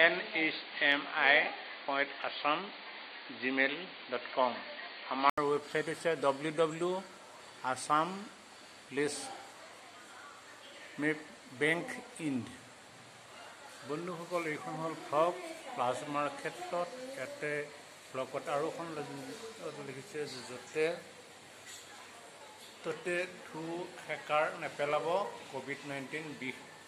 N H M I point Assam Gmail dot com আমাৰ website হৈছে W W Assam please make bank in বন্ধুসকল এইখন হ'ল ফ্ৰক প্লাজমাৰ ক্ষেত্ৰত ইয়াতে লগত আৰু এখন লিখিছে যে য'তে ত'তে ধু সেকাৰ নেপেলাব ক'ভিড নাইণ্টিন বিষ